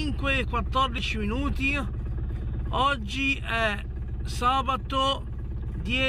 5 e 14 minuti oggi è sabato